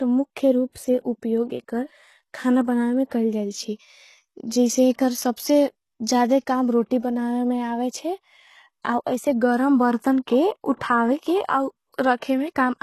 मुख्य। रूप से उप्योग एकर खाना बनाया में कल जाएच्छी जैसे एकर सबसे। ज़्यादे काम रोटी बनाया में आवेच्छे जैसे कुई बहुत ज़्यादत्रे के उप्योग। बनाया में कल ज़्यादत्रे काम रोटी